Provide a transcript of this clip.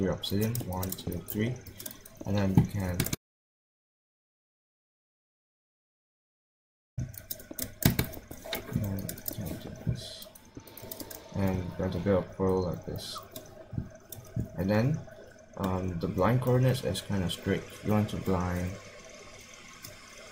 three obsidian one two three and then you can and do this and you want to build a portal like this and then um, the blind coordinates is kind of strict. You want to blind.